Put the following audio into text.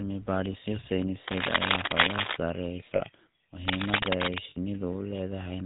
Cilmi-baadhisyo sayniseed ayaa xooga saaraysa muhiimada ay shinnidu u leedahay